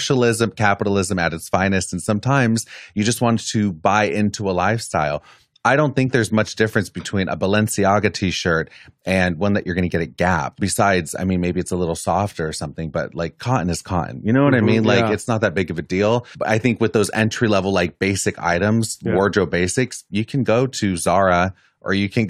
commercialism, capitalism at its finest. And sometimes you just want to buy into a lifestyle. I don't think there's much difference between a Balenciaga t shirt and one that you're going to get at Gap. Besides, I mean, maybe it's a little softer or something, but like cotton is cotton. You know what mm-hmm, I mean? Like yeah. it's not that big of a deal. But I think with those entry level, like basic items, yeah. wardrobe basics, you can go to Zara or you can